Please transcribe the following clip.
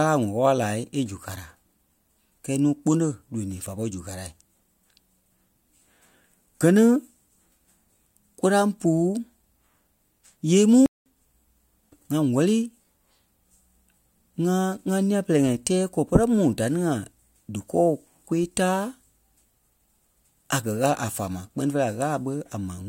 Ɣâla wɔ̂ wála wala laai é zu kala kɛɛ nuu-kpune lônii fá pɔri zu kala. Gɛ́ ni kóraŋ puu nyéei mu ŋa wɛ́li ŋa ŋá nîa-pɛlɛɛ-ŋai tɛ́ɛ kɔlɔi pɛrɛ mu da ni ŋai dí kɔɔ kwii-taa a kɛ̀ Ɣâla a fâa ma kpɛ́ni fêi la Ɣâla ɓé a maa